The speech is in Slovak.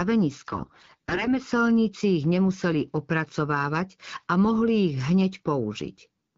stavenisko, remeselníci ich nemuseli opracovávať a mohli ich hneď použiť.